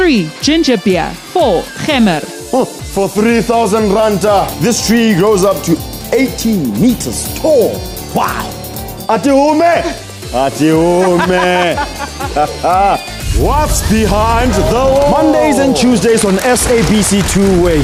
Three, ginger beer. Four, gemer. Oh, for 3,000 ranta, this tree grows up to 18 meters tall. Wow. Atiume. Atiume. What's behind the wall? Mondays and Tuesdays on SABC2 where